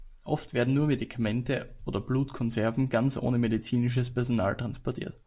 Oft werden nur Medikamente oder Blutkonserven ganz ohne medizinisches Personal transportiert.